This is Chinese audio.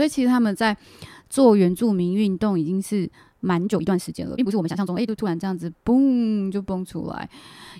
以其实他们在做原住民运动已经是。蛮久一段时间了，并不是我们想象中，哎，就突然这样子，嘣就蹦出来。